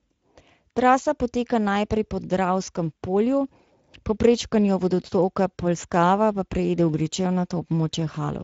Trasa poteka najprej po Dravskem polju, po prečkanju vodotoka Polskava pa preide v gričevnato območje Haloz.